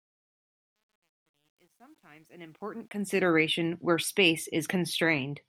Volume power density is sometimes an important consideration where space is constrained.